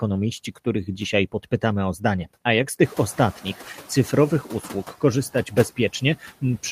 ekonomiści, których dzisiaj podpytamy o zdanie. A jak z tych ostatnich, cyfrowych usług korzystać bezpiecznie? Mm,